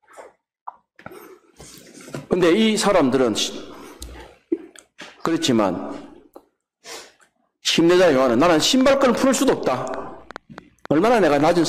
근데 이 사람들은 그렇지만 힘내자 요한은 나는 신발끈을 풀 수도 없다. 얼마나 내가 낮은